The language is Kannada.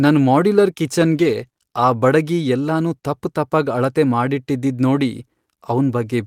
ನನ್ ಮಾಡ್ಯುಲರ್ ಕಿಚನ್ಗೆ ಆ ಬಡಗಿ ಎಲ್ಲನೂ ತಪ್ಪ್ ತಪ್ಪಾಗ್ ಅಳತೆ ಮಾಡಿಟ್ಟಿದ್ದಿದ್ನೋಡಿ ಅವ್ನ್ ಬಗ್ಗೆ